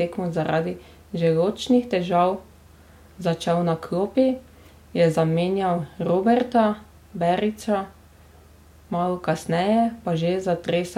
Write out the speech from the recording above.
tekmo zaradi želodčnih težav začel na klopi, je zamenjal Roberta Berića, malo kasneje pa že zatresel